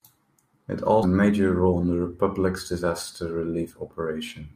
It also major role in the Republic's disaster relief operations.